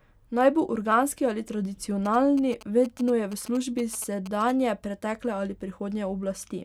Naj bo organski ali tradicionalni, vedno je v službi sedanje, pretekle ali prihodnje oblasti.